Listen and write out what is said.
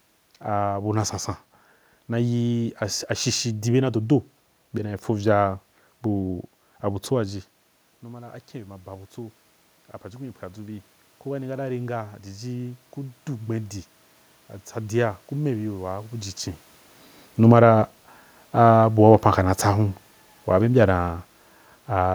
abu na sansan, nayi ashushi dube na do do bena fo vya abutso waji numa ra akyen be ma ba butso pajukun ri pwadʒu bi ko kani kata ri ngaa jaji ku du gbendi asa dia ku mebi waa ku ji cin numa ra abua wapan kana tsa hun waa be mbya dan a